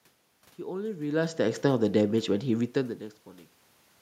he only realised the extent of the damage when he returned the next morning